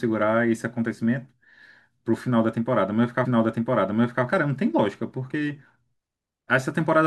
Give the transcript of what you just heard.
segurar esse acontecimento pro final da temporada. Mas eu ficava, cara, não tem lógica, porque essa temporada